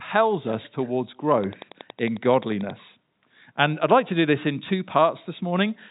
compels us towards growth in godliness. And I'd like to do this in two parts this morning.